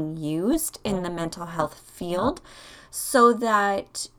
used in the mental health field so that